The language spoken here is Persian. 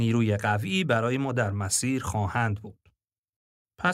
نیروی قوی برای ما در مسیر خواهند بود. پس